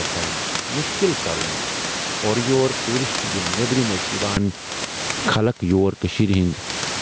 گَژھان مُشکِل کَرُن اورٕ یورٕ ٹوٗرِسٹ یِم نؠبرِم ٲسۍ یِوان خَلق یور کشمیٖرِ ہنٛدۍ